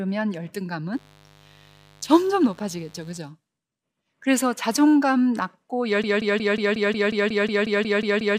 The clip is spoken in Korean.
그러면 열등감은 점점 높아지겠죠. 그죠? 그래서 자존감 낮고 열등감